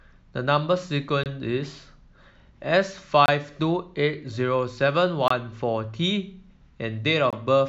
the number sequence is S five two eight zero seven one four T and date of birth